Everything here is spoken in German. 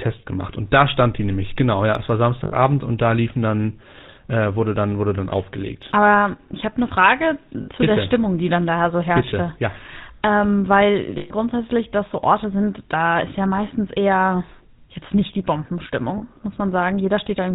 Test gemacht. Und da stand die nämlich, genau, ja, es war Samstagabend und da liefen dann, äh, wurde dann, wurde dann aufgelegt. Aber ich habe eine Frage zu Bitte. der Stimmung, die dann da so herrschte. Bitte, ja. Ähm, weil grundsätzlich das so Orte sind, da ist ja meistens eher jetzt nicht die Bombenstimmung, muss man sagen. Jeder steht da irgendwie